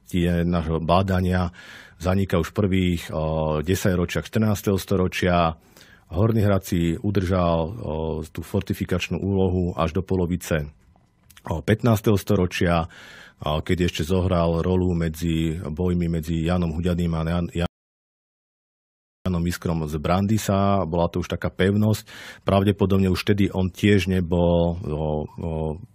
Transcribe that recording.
nášho bádania zaniká už v prvých 10 ročiach 14. storočia. Horný hrad si udržal tú fortifikačnú úlohu až do polovice 15. storočia keď ešte zohral rolu medzi bojmi medzi Janom Huďadým a Janom Iskrom z Brandisa. Bola to už taká pevnosť. Pravdepodobne už vtedy on tiež nebol o,